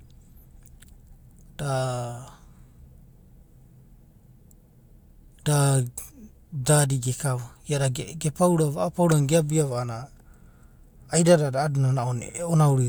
dada adi geka va. Iada ge paurana ge abikaina va a’a aida da a’adina ounanai e’onauridia